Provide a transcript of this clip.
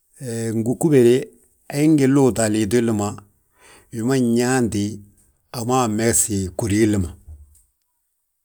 Hee ngugube, agí ngi luut a liiti wili ma wi nyaanti, a wi ma ammegesi ghódi gilli ma.